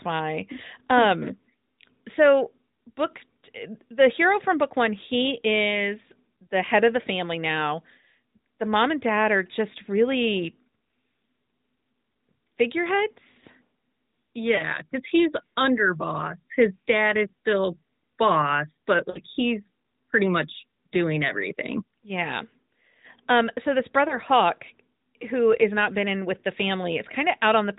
why. Um, so book the hero from book one, he is the head of the family now. The mom and dad are just really figureheads. Yeah, because he's underboss. His dad is still boss, but like he's pretty much doing everything. Yeah. Um, so this brother Hawk, who is not been in with the family, is kind of out on the